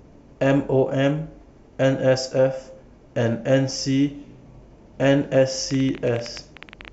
M O M N S F and N C N S C S